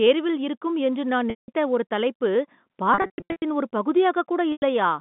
தேர்வில் இருக்கும் என்று நான் நினைத்த ஒரு தலைப்பு பாடத்திட்டத்தின் ஒரு பகுதியாக கூட இல்லையா!